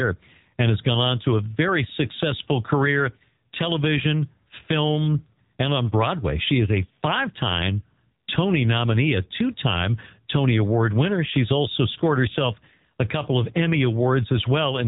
and has gone on to a very successful career television, film, and on Broadway. She is a five time Tony nominee, a two time Tony Award winner. She's also scored herself a couple of Emmy Awards as well, and